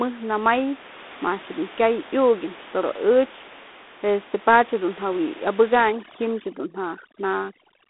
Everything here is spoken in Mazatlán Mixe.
nëmay, ma a'ax dun kyay iukën pero ëch este padyë dun jawë yabëkaynyë ji'im dun